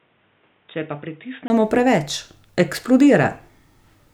Če pa pritisnemo preveč, eksplodira.